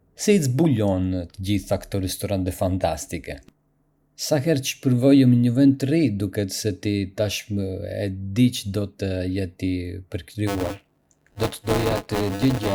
si i zbulon të gjitha këto restorante fantastike? Sa herë që provojmë një vend të ri, duket se ti tashmë e di që do të jetë i përkryer. Do të doja të dëgjoja